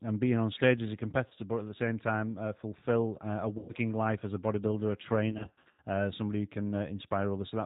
and, being on stage as a competitor, but at the same time uh, fulfill uh, a working life as a bodybuilder, a trainer, uh, somebody who can uh, inspire others. So